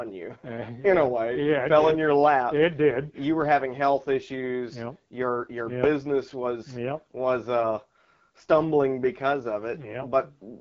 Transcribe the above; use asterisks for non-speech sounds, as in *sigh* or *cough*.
you uh, yeah. *laughs* in a way, yeah, fell did. in your lap. It did. You were having health issues. Yep. Your your yep. business was yep. was uh, stumbling because of it. Yep. But